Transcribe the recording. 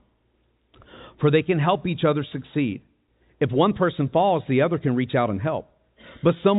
for they can help each other succeed. If one person falls, the other can reach out and help. But someone